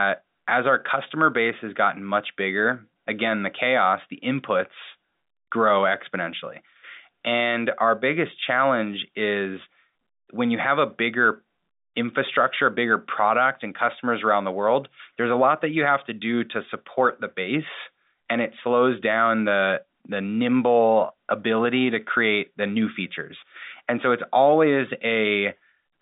that as our customer base has gotten much bigger, again, the chaos, the inputs grow exponentially. And our biggest challenge is when you have a bigger infrastructure, a bigger product, and customers around the world, there's a lot that you have to do to support the base, and it slows down the the nimble ability to create the new features. And so it's always a